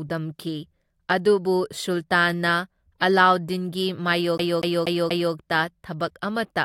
ꯄꯥꯎꯗꯝꯈꯤ, ꯑꯗꯨꯕꯨ ꯁꯨꯜꯇꯥꯟꯅ ꯑꯂꯥꯎꯗꯗꯤꯟꯒꯤ ꯃꯥꯏꯌꯣꯛꯇ ꯊꯕꯛ ꯑꯃꯇ